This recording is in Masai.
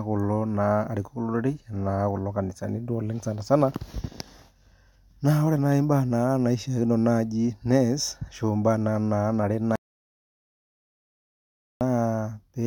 kulo arikok lororei, naa kulo duo anisani oleng sanisana, naa ore naa mbaa nanarikino nees ashu mbaa naanaare naa pee